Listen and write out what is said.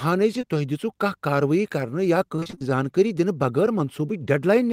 بہانٕے ز تۄہہ دژوٕ کانٛہہ کاروٲیی کرنہٕ یا کٲنٛسہ زانٛکٲری دنہٕ بغٲر منصوٗبٕچ ڈیڈ لاین